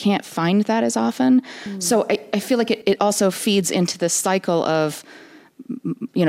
can't find that as often. Mm. So I, I, feel like it, it also feeds into this cycle of, you know,